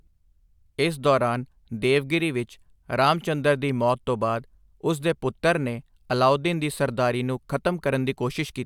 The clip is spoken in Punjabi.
ਇਸ ਦੌਰਾਨ, ਦੇਵਗਿਰੀ ਵਿੱਚ, ਰਾਮਚੰਦਰ ਦੀ ਮੌਤ ਤੋਂ ਬਾਅਦ, ਉਸ ਦੇ ਪੁੱਤਰ ਨੇ ਅਲਾਊਦੀਨ ਦੀ ਸਰਦਾਰੀ ਨੂੰ ਖ਼ਤਮ ਕਰਨ ਦੀ ਕੋਸ਼ਿਸ਼